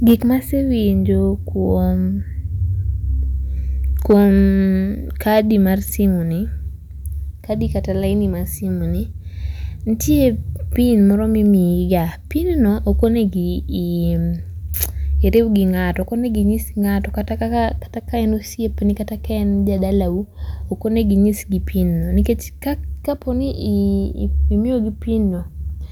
Gik masewinjo kuom, kuom kadi mar simu ni, kadi kata laini mar simuni ,nitie pin moro mimiyiga, [cs[ pin no ok onego iriw gi ng'ato. Ok onego inyis ng'ato kata ka in gi osiepni kata ka en jadalau ,ok onego inyisgi pin ni. Nikech kapo ni imiyogi pin no